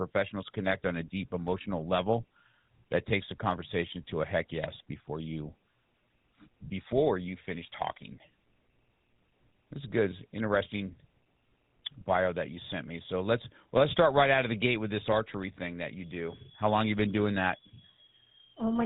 professionals connect on a deep emotional level that takes the conversation to a heck yes before you before you finish talking. This is good, interesting bio that you sent me. So let's well, let's start right out of the gate with this archery thing that you do. How long you been doing that? Oh my